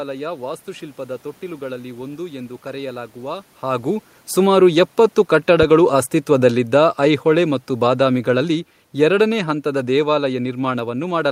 ದೇವಾಲಯ ವಾಸ್ತುಶಿಲ್ಪದ ತೊಟ್ಟಿಲುಗಳಲ್ಲಿ ಒಂದು ಎಂದು ಕರೆಯಲಾಗುವ ಹಾಗೂ ಸುಮಾರು ಎಪ್ಪತ್ತು ಕಟ್ಟಡಗಳು ಅಸ್ತಿತ್ವದಲ್ಲಿದ್ದ ಐಹೊಳೆ ಮತ್ತು ಬಾದಾಮಿಗಳಲ್ಲಿ ಎರಡನೇ ಹಂತದ ದೇವಾಲಯ ನಿರ್ಮಾಣವನ್ನು